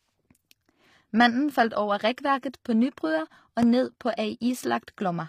Mannen falt over rekkverket på Nybrua og ned på ei islagt Glomma.